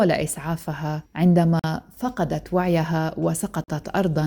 اسعافها عندما فقدت وعيها وسقطت ارضا